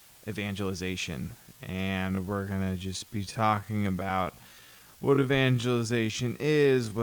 evangelization, and we're going to just be talking about what evangelization is,